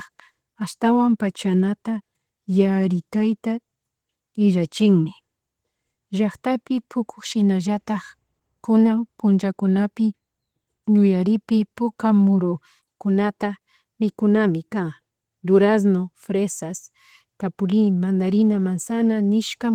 ashtawan pachanata yarikayta illachinmi, llaktapi pukuk shiballatk kunan punllakunapi yuyaripi puka murukunta mikunami kan durazno, fresa, capuli, mandarina, manzanas, nishka